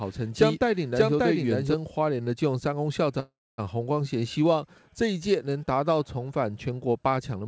好成绩。将带领篮球队远征花莲的基隆三公校长洪光贤，希望这一届能达到重返全国八强的